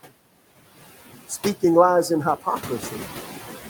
speaking lies in hypocrisy.